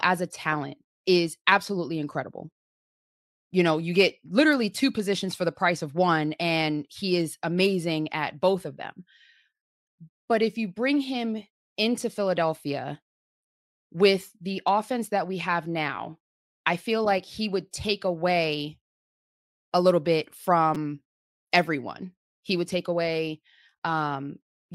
as a talent is absolutely incredible. You know, you get literally two positions for the price of one and he is amazing at both of them. But if you bring him into Philadelphia with the offense that we have now, I feel like he would take away a little bit from everyone. He would take away um,